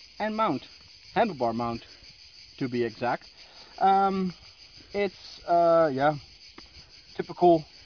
and mount, handlebar mount to be exact. Um, it's, uh, yeah, typical